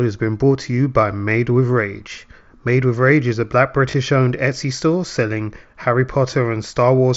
has been brought to you by Made with Rage. Made with Rage is a black British owned Etsy store selling Harry Potter and Star Wars